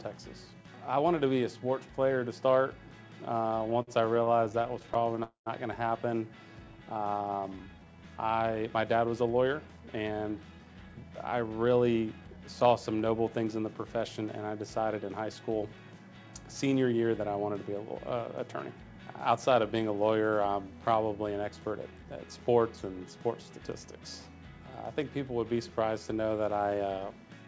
Texas. I wanted to be a sports player to start. Uh, once I realized that was probably not going to happen, um, I, my dad was a lawyer, and I really saw some noble things in the profession, and I decided in high school, senior year, that I wanted to be an uh, attorney. Outside of being a lawyer, I'm probably an expert at, at sports and sports statistics. I think people would be surprised to know that I uh,